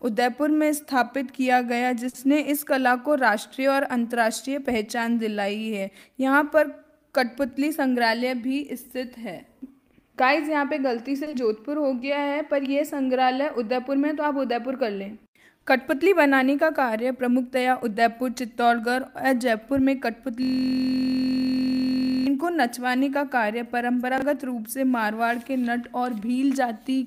उदयपुर में स्थापित किया गया जिसने इस कला को राष्ट्रीय और अंतर्राष्ट्रीय पहचान दिलाई है यहाँ पर कठपुतली संग्रहालय भी स्थित है गाइज यहाँ पे गलती से जोधपुर हो गया है पर यह संग्रहालय उदयपुर में तो आप उदयपुर कर लें कठपुतली बनाने का कार्य प्रमुखतया उदयपुर चित्तौड़गढ़ और जयपुर में कठपुतली इनको नचवाने का कार्य परंपरागत रूप से मारवाड़ के नट और भील जाति